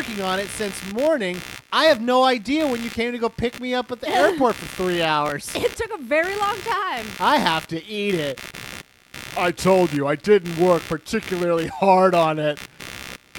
on it since morning, I have no idea when you came to go pick me up at the airport for three hours. It took a very long time. I have to eat it. I told you I didn't work particularly hard on it.